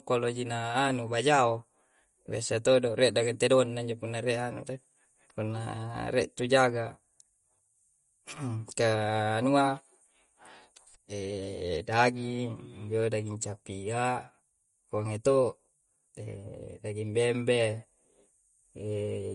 ji na anu bajao, wesse todo redda gentedo'ne injo punare'a anu do, punna rettu ja'ga. Ka anua daging, injo daging cappia, pongeto' daging bembee,